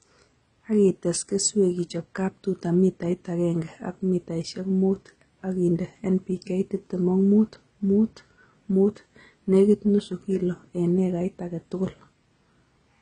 Asites keswek ichob kaptuta mitait agenge ak mitaishek muut ak inde NPK tiptem ak muut:muut:muut, nekit nusu kilo eng ekait age tugul